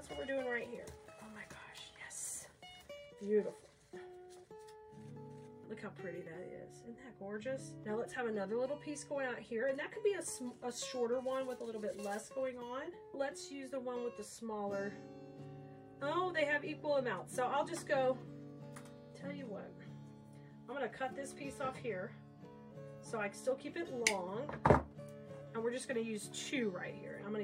what we're doing right here. Oh my gosh, yes. Beautiful. Look how pretty that is. Isn't that gorgeous? Now let's have another little piece going out here. And that could be a, a shorter one with a little bit less going on. Let's use the one with the smaller. Oh, they have equal amounts. So I'll just go, tell you what, I'm gonna cut this piece off here so I can still keep it long. And we're just gonna use two right here. I'm gonna